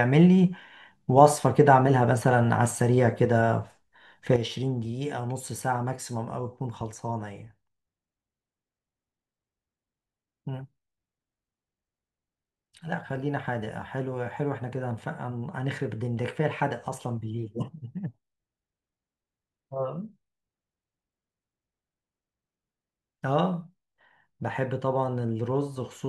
يعمل لي وصفة كده اعملها مثلا على السريع كده في 20 دقيقة نص ساعة ماكسيموم او تكون خلصانة يعني مم. لا خلينا حادق حلو حلو احنا كده هنف- هن- هنخرب الدنيا ده كفاية الحادق اصلا بالليل اه اه بحب طبعا الرز خصوصا